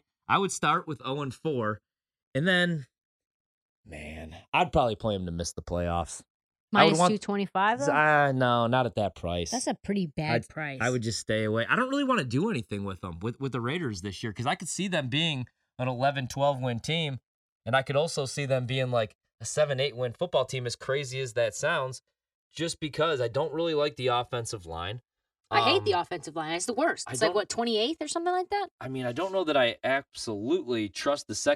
I would start with 0 4. And then, man, I'd probably play them to miss the playoffs. Minus two twenty five. Uh, no, not at that price. That's a pretty bad I'd, price. I would just stay away. I don't really want to do anything with them with with the Raiders this year because I could see them being an 11-12 win team, and I could also see them being like a seven eight win football team. As crazy as that sounds, just because I don't really like the offensive line. I um, hate the um, offensive line. It's the worst. It's like what twenty eighth or something like that. I mean, I don't know that I absolutely trust the